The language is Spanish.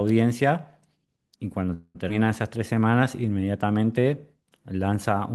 audiencia y cuando terminan esas tres semanas, inmediatamente lanza